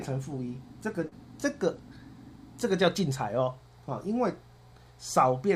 成负一，这个这个这个叫进财哦，啊，因为少变